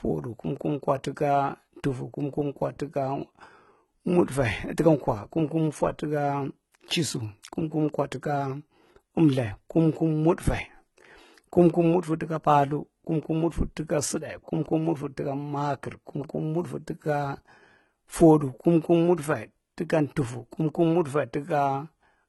kum kum tukan’nchisu, kum kum kwa tuka emlthae, kum kum mutfae, kum kum mutfu tuka paathu, kum kum mutfu tuka sutdae, kum kum mutfu tuka maakir, kum kum mutfae tuka footdu, kum kum mutfae tukan tufu, kum kum mutfu tuka.